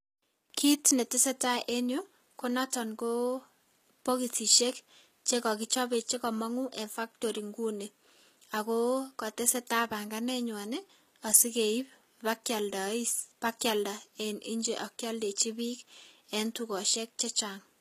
Kiit netesetaa en yuu konoton ko bokisishek che kokichobe che komong'u en factory ing'uni, ak kotesetaa banganenywan asikeib ibakialda en nje ak kioldechi biik en tukoshek chechang.